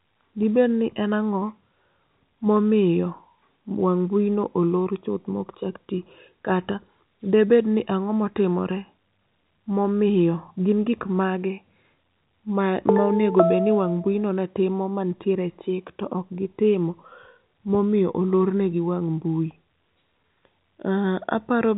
debed ni en ang'o momiyo wang' mbuino olor chuth maok chak ti kata debed ni ang'o motimore momiyo, gin gik mage mane obedo ni wang' mbuino ne timo mantiere e c hik to ok gitimo ema omiyo olor negi wang' mbui. Ah aparo